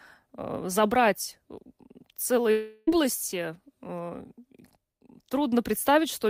забрать целые области трудно представить, что